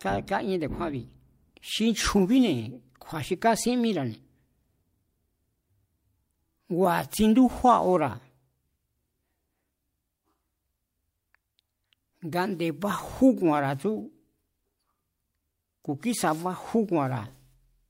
káñí nde̱kjúánbi̱ xi chju̱nbíne kju̱a̱ xi kásín míra̱ne̱ ngua̱ tsindújúa ora̱ nga nde̱ bajú ku̱a̱nra̱ tsú, ku̱ xísa̱ bajú ku̱a̱nra̱